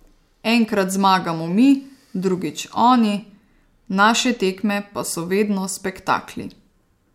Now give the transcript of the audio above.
Enkrat zmagamo mi, drugič oni, naše tekme pa so vedno spektakli.